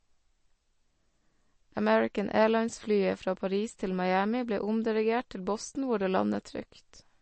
American Airlines-flyet fra Paris til Miami ble omdirigert til Boston hvor det landet trygt.